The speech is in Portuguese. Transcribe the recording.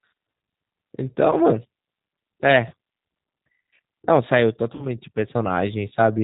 Então, mano, é, não, saiu totalmente de personagem, sabe?